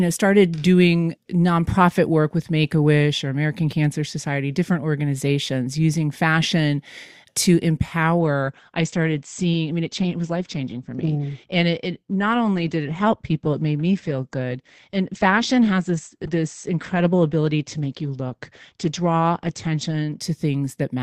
know started doing nonprofit work with Make a Wish or American Cancer Society, different organizations using fashion to empower i started seeing i mean it changed it was life changing for me mm. and it, it, not only did it help people it made me feel good and fashion has this this incredible ability to make you look to draw attention to things that